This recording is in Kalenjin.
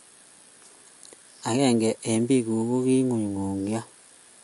Agennge eng biik ug ko kiingunynyuso